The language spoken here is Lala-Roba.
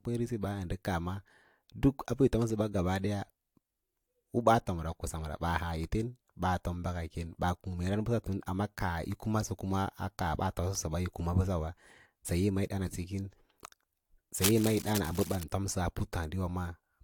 kweẽresi ba duk a bə ɓaa fom sə ba gobe daya uku ko sem ubaa tom ra basa haa eten b’aa fom ɓaka ken ɓaa kung meera bə fin amma kaa yi kumsəə kuma kaa ɓaa fodsəsə yi kuma bəsswa saye ma yi d dǎǎn a bə